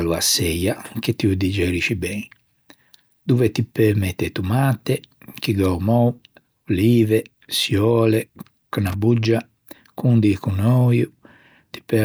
a-a seia, che ti ô digerisci ben, dove ti peu mette tomate, chigheumao, olive, çioule, cornabuggia, condio con euio, ti peu